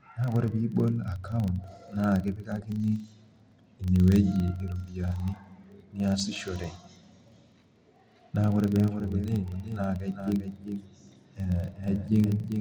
naa ore pee ibol nikipikani iropiyiani ineweji niyasishore, naa kejing